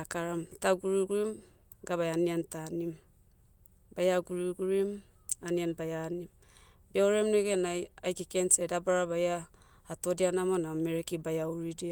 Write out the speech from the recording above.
takaram, ta gurigurim, gabeai anian tanim. Baia gurigurim, anian baia anim. Beorem negenai, ai keken seh dabara baia, hatodia namonam mereki baia huridiam.